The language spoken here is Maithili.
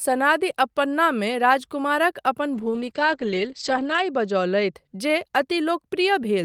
सनादि अप्पन्नामे राजकुमारक अपन भूमिकाक लेल शहनाई बजौलथि जे अति लोकप्रिय भेल